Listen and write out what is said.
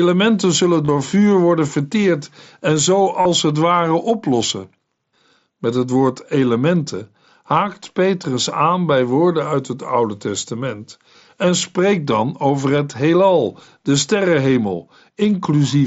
elementen zullen door vuur worden verteerd en zo als het ware oplossen. Met het woord elementen haakt Petrus aan bij woorden uit het Oude Testament en spreek dan over het heelal, de sterrenhemel, inclusief